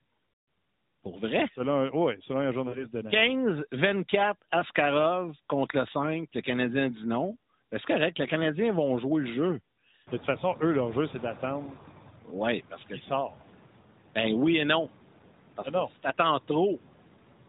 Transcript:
Pour vrai? Selon oui, selon un journaliste de 15-24 Askarov contre le 5, le Canadien dit non. Ben, c'est correct, les Canadiens vont jouer le jeu. De toute façon, eux, leur jeu, c'est d'attendre. Ouais, parce que. sort. Ben oui et non. Parce ah que si attends trop,